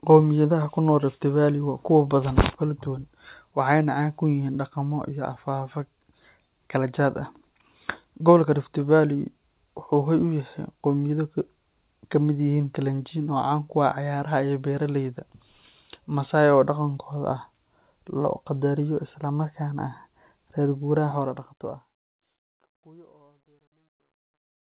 Qowmiyadaha ku nool Rift Valley waa kuwo badan oo kala duwan, waxayna caan ku yihiin dhaqamo iyo afaf kala jaad ah. Gobolka Rift Valley wuxuu hoy u yahay qowmiyado ay ka mid yihiin Kalenjin oo caan ku ah cayaaraha iyo beeralayda, Maasai oo dhaqankooda aad loo qadariyo isla markaana ah reer guuraa xoolo dhaqato ah, Kikuyu oo ah beeraleyda ugu badan ee deegaanka